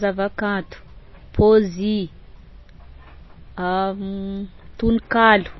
zava-kanto: poezy, tononkalo,